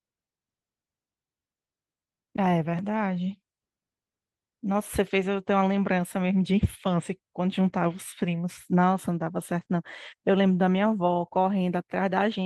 Ah, É verdade. Nossa, você fez eu ter uma lembrança mesmo de infância, quando juntava os primos. Nossa, não dava certo, não. Eu lembro da minha avó correndo atrás da